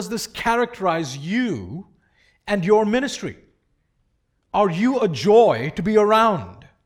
does this characterize you and your ministry? Are you a joy to be around?